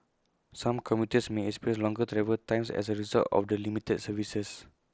some commuters may experience longer travel times as A result of the limited services